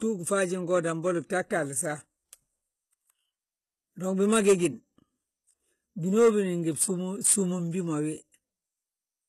gtuugi faajingooda, mbolo gtahtaala sa. dong bi ma ge gíni, binoobini ngi bsúmin bi ma wi,